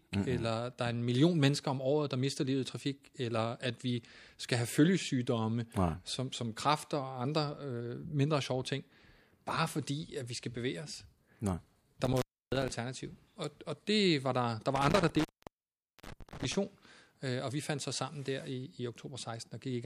mm-hmm. eller der er en million mennesker om året, der mister livet i trafik, eller at vi skal have følgesygdomme, som, som kræfter og andre øh, mindre sjove ting, bare fordi, at vi skal bevæge os. Nej. Der alternativ. Og, og det var der, der var vision, øh, og vi fandt så sammen der i, i oktober 16 og gik i